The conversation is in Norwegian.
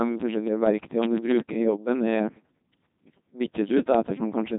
dem forskjellige verktøyene du bruker i jobben er byttes ut, da, etter sånn kanskje